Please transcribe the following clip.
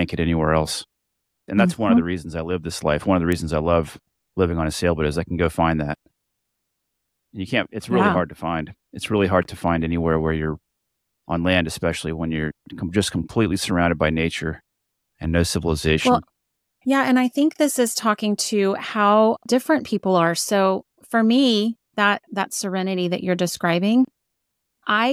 get anywhere else. And that's mm-hmm. one of mm-hmm. the reasons I live this life. One of the reasons I love living on a sailboat is I can go find that. You can't, it's really yeah. hard to find. It's really hard to find anywhere where you're on land, especially when you're just completely surrounded by nature and no civilization. Well, yeah. And I think this is talking to how different people are. So for me, that that serenity that you're describing, I